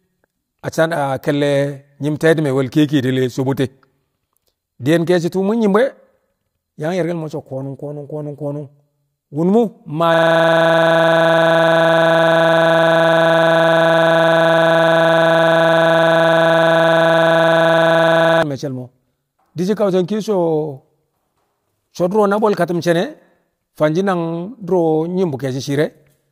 a a ke̱lle̱ nyim ne̱ te̱ti̱me̱ we̱l kiyekiyedel sobote diyen ke̱e̱shi̱ tu̱u̱ mu̱ nyi̱m bu̱ e̱ yang ye̱rke̱l so̱ ko̱nu̱n ko̱nu̱n ko̱nu̱n ko̱nu̱n wo̱m mu̱ maa ke̱l me̱cce̱l mo̱ di̱ shi̱ Kausa nkiye so̱ so̱ du̱ro̱ na bwe̱l katu̱n she̱ne̱ fanshi̱ nang du̱ro̱ nyi̱m bu̱ ke̱e̱shi̱ shi̱i̱r re̱